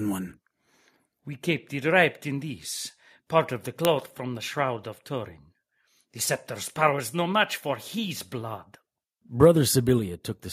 one. We kept it wrapped in this part of the cloth from the Shroud of Turin. The scepter's power is no match for his blood. Brother Sibilia took the